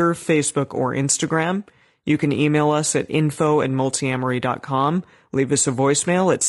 Facebook, or Instagram. You can email us at info at multiamory.com. Leave us a voicemail at